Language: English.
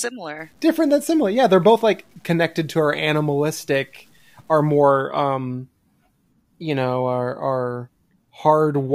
similar. Different than similar. Yeah, they're both like connected to our animalistic, our more um you know our our